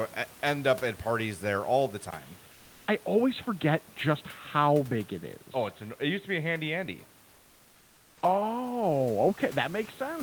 are, end up at parties there all the time. I always forget just how big it is. Oh, it's an, it used to be a handy Andy. Oh, okay, that makes sense. And I